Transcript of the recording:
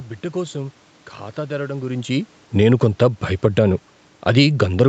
బిడ్డకోసం ఖాతా తెరవడం గురించి నేను కొంత భయపడ్డాను, అది గందరగోళం